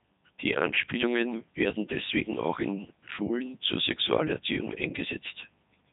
Die Anspielungen werden deswegen auch in Schulen zur Sexualerziehung eingesetzt.